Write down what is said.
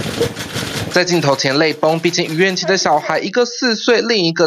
在镜头前泪崩，毕竟医元琪的小孩一个四岁，另一个